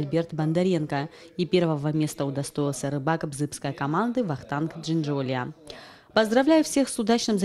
Альберт Бондаренко. И первого места удостоился рыбак бзыпской команды Вахтанг Джинджолия. Поздравляю всех с удачным